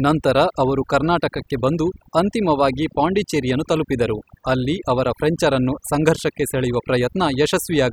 ನಂತರ ಅವರು ಕರ್ನಾಟಕಕ್ಕೆ ಬಂದು, ಅಂತಿಮವಾಗಿ ಪಾಂಡಿಚೆರಿಯನ್ನು ತಲುಪಿದರು, ಅಲ್ಲಿ ಅವರ ಫ್ರೆಂಚರನ್ನು ಸಂಘರ್ಷಕ್ಕೆ ಸೆಳೆಯುವ ಪ್ರಯತ್ನ ಯಶಸ್ವಿಯಾಗಲಿಲ್ಲ.